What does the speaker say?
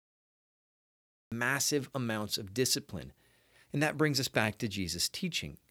truths massive amounts of discipline. And that brings us back to Jesus' teaching.